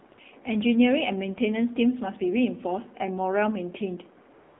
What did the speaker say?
engineering and maintenance teams must be reinforced and morale maintained